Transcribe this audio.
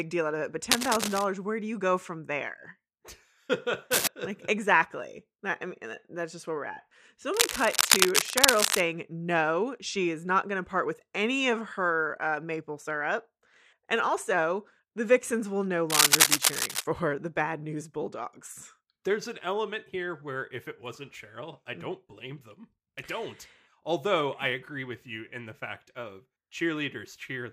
big deal out of it but ten thousand dollars where do you go from there like exactly that, i mean that's just where we're at so then we cut to cheryl saying no she is not going to part with any of her uh, maple syrup and also the Vixens will no longer be cheering for the Bad News Bulldogs. There's an element here where if it wasn't Cheryl, I mm. don't blame them. I don't. Although I agree with you in the fact of cheerleaders cheerlead